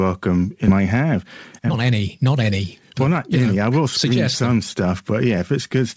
welcome any might have. not any, not any. Well, not any. Know, I will screen some them. stuff, but yeah, if it's good